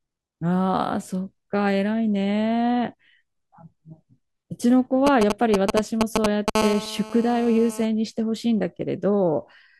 ああ、そっか、偉いね。うちの子はやっぱり私もそうやって宿題を優先にしてほしいんだけれど、